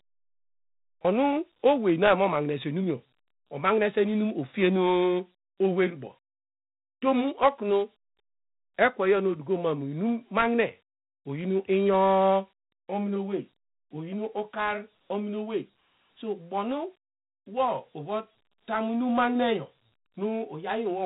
oweyna mo mahinese inimyo omahineseru inu ofien owerubo tomu ekweyono dukonma inimahine oyin inyo ominewey ominewey so ubonu wo uro tan inumahine nu iyaw inwikio